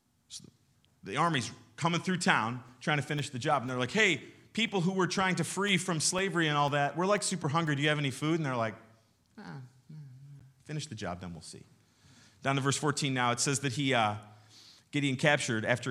the army's coming through town trying to finish the job. And they're like, hey, people who were trying to free from slavery and all that, we're like super hungry. Do you have any food? And they're like, ah, finish the job, then we'll see. Down to verse 14 now, it says that he, uh, Gideon captured, after